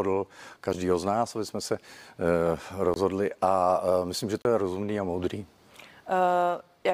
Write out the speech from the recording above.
každýho z nás, aby jsme se rozhodli a myslím, že to je rozumný a moudrý. Uh...